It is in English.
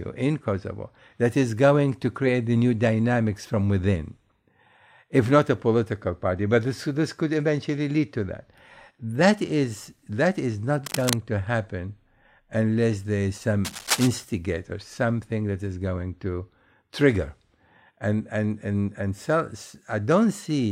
in Kosovo, that is going to create the new dynamics from within if not a political party. But this, this could eventually lead to that. That is, that is not going to happen unless there is some instigator, something that is going to trigger. And, and, and, and so I don't see